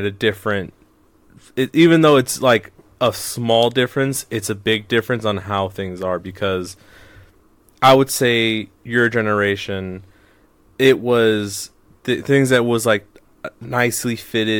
a different it, even though it's like a small difference, it's a big difference on how things are because I would say your generation it was the things that was like nicely fitted